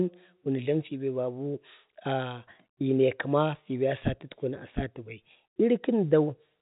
wuna jlabifi fi babu kəma fiba satuk kwana a satubai. iri kəndau